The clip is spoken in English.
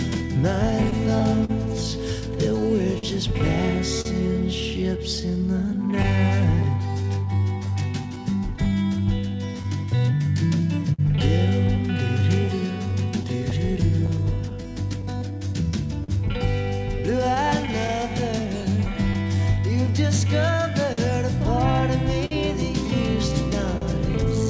my thoughts just passing ships in the night.